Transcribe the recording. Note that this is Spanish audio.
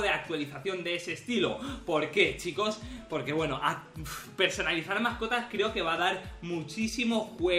de actualización de ese estilo. ¿Por qué, chicos? Porque, bueno, personalizar mascotas creo que va a dar muchísimo